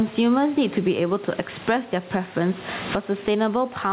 consumers need to be able to express their preference for sustainable palm